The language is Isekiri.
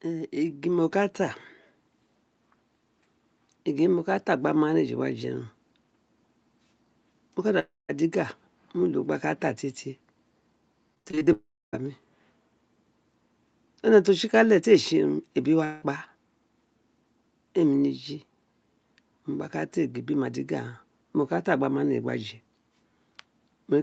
egin mo ka ta egm we mo ka ta gba unintelligible jerun mo ka da diga mu lu gba katsa tie tie di mi one tr o tsi ka le ti ee tsi urnn ebi wa mi éè ńe mí jí owun mo gba ka taa egìn br madiga ghaan di mo ka ta gba mu gbí omeran ghan tsì dí mo ka